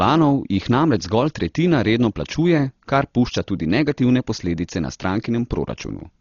članov, jih namreč zgolj tretjina redno plačuje, kar pušča tudi negativne posledice na strankinem proračunu.